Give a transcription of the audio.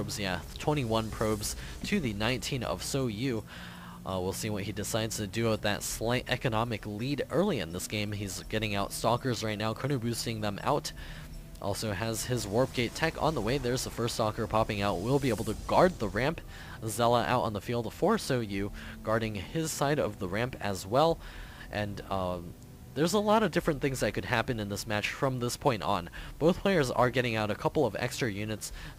probes, yeah, 21 probes to the 19 of Soyu. Uh, we'll see what he decides to do with that slight economic lead early in this game. He's getting out Stalkers right now, chrono boosting them out. Also has his Warp Gate tech on the way. There's the first Stalker popping out. Will be able to guard the ramp. Zealot out on the field for you guarding his side of the ramp as well. And um, there's a lot of different things that could happen in this match from this point on. Both players are getting out a couple of extra units.